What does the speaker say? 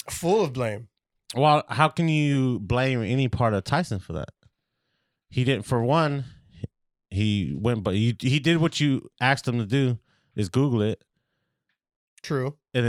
Full of blame. Well, how can you blame any part of Tyson for that? He didn't. For one, he went, but he he did what you asked him to do. Is Google it. True. And